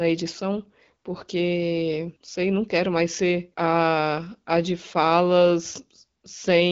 na edição porque, sei, não quero mais ser a, a de falas sem.